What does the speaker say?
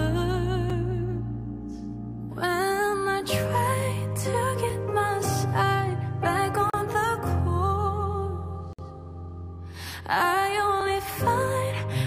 I only find